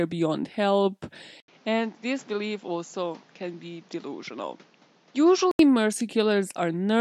are beyond help. And this belief also can be delusional. Usually, mercy killers are